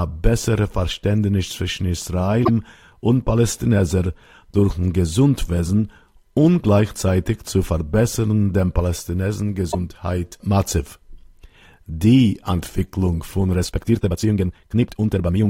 ein besseres Verständnis zwischen Israelim und Palästinenser durch ein Gesundwesen und gleichzeitig zu verbessern dem Palästinensern Gesundheit massiv. Die Entwicklung von respektierten Beziehungen knipt unter Bemühungen